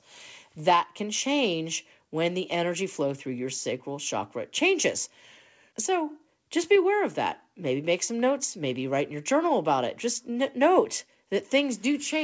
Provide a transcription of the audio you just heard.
that can change when the energy flow through your sacral chakra changes. So just be aware of that. Maybe make some notes, maybe write in your journal about it. Just n- note that things do